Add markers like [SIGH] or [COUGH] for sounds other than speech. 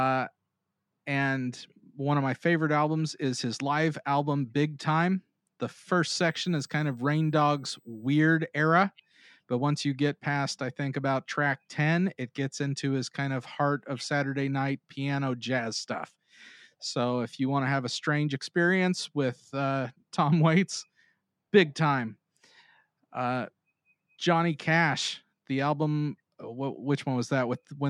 Uh, and one of my favorite albums is his live album, Big Time. The first section is kind of Rain Dog's weird era. But once you get past, I think about track 10, it gets into his kind of heart of Saturday night piano jazz stuff. So if you want to have a strange experience with uh, [LAUGHS] Tom Waits, big time. Uh, Johnny Cash, the album, uh, wh- which one was that? With When